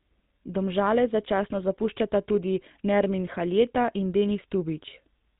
Domžale začasno zapuščata tudi Nermin Haljeta in Denis Tubić.